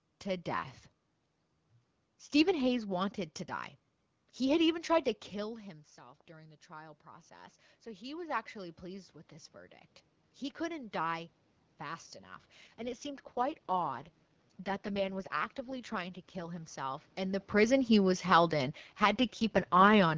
to death. Stephen Hayes wanted to die. He had even tried to kill himself during the trial process, so he was actually pleased with this verdict. He couldn't die fast enough, and it seemed quite odd that the man was actively trying to kill himself, and the prison he was held in had to keep an eye on